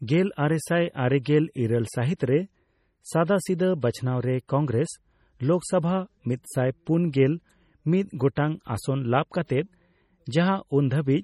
ᱜᱮᱞᱟᱨᱮᱥᱟᱭ ᱟᱨᱮᱜᱮᱞ ᱤᱨᱟᱹᱞ ᱥᱟᱦᱤᱛ ᱨᱮ ᱥᱟᱫᱟᱥᱤᱫᱟᱹ ᱵᱟᱪᱷᱟᱱᱟᱣ ᱨᱮ ᱠᱚᱝᱜᱮᱨᱮᱥ ᱞᱳᱠᱥᱚᱣᱷᱟ ᱢᱤᱛᱥᱟᱭ ᱯᱩᱱᱜᱮᱞ ᱢᱤᱛ ᱜᱚᱴᱟᱝ ᱟᱥᱚᱱ ᱞᱟᱵ ᱠᱟᱛᱮᱜ, ᱡᱟᱦᱟ ᱩᱱᱫᱚ ᱫᱷᱟᱵᱤᱪ